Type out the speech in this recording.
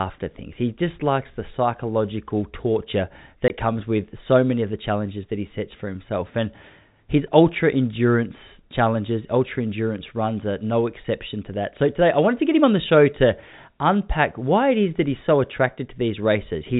after things. He just likes the psychological torture that comes with so many of the challenges that he sets for himself. And his ultra endurance challenges, ultra endurance runs are no exception to that. So today I wanted to get him on the show to unpack why it is that he's so attracted to these races. He's